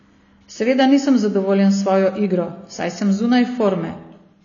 Seveda nisem zadovoljen s svojo igro, saj sem zunaj forme.